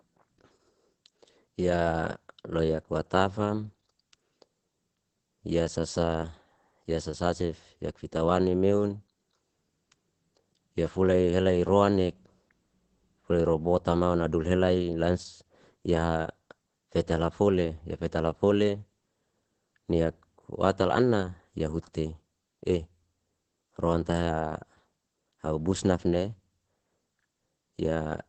ya loyak watafam, ya sasa, ya sasasif, ya fiktawani meun, ya fulai helai ruwanek, fulai robota maun nadul helai lans ya letelafoli, letelafoli, niyak watala anna, ya huti eh ruantaha aubus nafne ya.